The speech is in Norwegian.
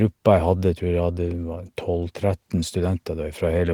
gruppa jeg hadde tror jeg hadde det var en tolv tretten studenter der, fra hele